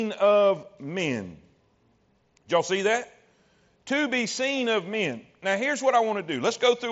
of men. Did y'all see that? To be seen of men. Now here's what I want to do. Let's go through